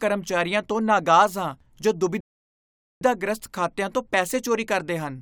ਕਰਮਚਾਰੀਆਂ ਤੋਂ ਨਗਾਜ਼ ਹਾਂ ਜੋ ਦੁਬਿਧਾ ਗ੍ਰਸਤ ਖਾਤਿਆਂ ਤੋਂ ਪੈਸੇ ਚੋਰੀ ਕਰਦੇ ਹਨ